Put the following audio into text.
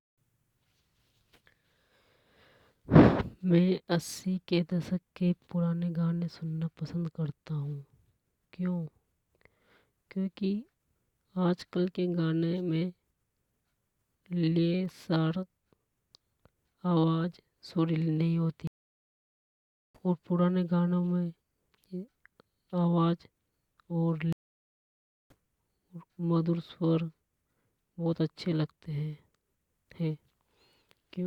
में अस्सी के दशक के पुराने गाने सुनना पसंद करता हूं क्यों। क्योंकि आज कल के गाने में लिए आवाज सुरीली नहीं होती और पुराने गानो में लय और मधुर बहुत अच्छे लगते है क्यों।